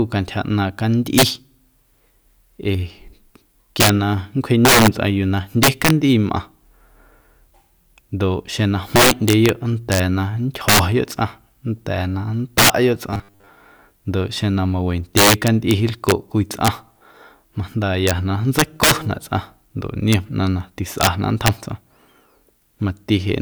antyja ꞌnaaⁿ candꞌi ee quia na nncwjeꞌñoom tsꞌaⁿ yuu na jndye candꞌi mꞌaⁿ ndoꞌ xeⁿ na jmeiⁿꞌndyeyoꞌ nnda̱a̱ na nntyjo̱yoꞌ tsꞌaⁿ, nnda̱a̱ na nntaꞌyoꞌ tsꞌaⁿ ndoꞌ xeⁿ na mawendyee candꞌi nlcoꞌ cwii tsꞌaⁿ majndaaꞌya na nntseiconaꞌ tsꞌaⁿ ndoꞌ niom ꞌnaⁿ na tsꞌa na nntjom tsꞌaⁿ mati jeꞌ